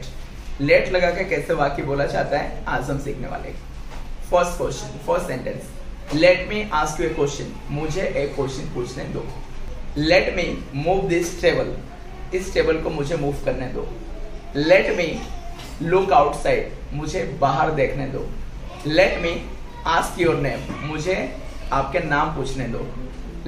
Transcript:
Let लगा के कैसे वाक्य बोला जाता है आज हम सीखने वाले first question first sentence let me ask you a question मुझे एक क्वेश्चन पूछने दो let me move this table इस टेबल को मुझे मूव करने दो लेट मी लुक आउटसाइड मुझे बाहर देखने दो let me ask your name मुझे आपके नाम पूछने दो